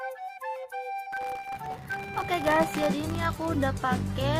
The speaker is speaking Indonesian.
Oke okay guys, jadi ini aku udah pakai